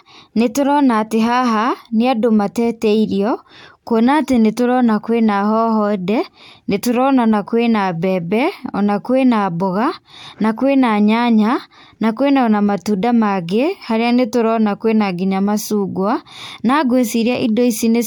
nĩ tũrona atĩ haha nĩ andũ matete irio, kuona atĩ nĩturona kwĩna hoho nde, nĩtũrona ona kwĩna mbembe, ona kwĩna mboga, na kwĩna nyanya, na kwĩna ona matunda magĩ, harĩa nĩ tũrona kwĩna nginya macungwa, na ngwĩciria indo ici nĩ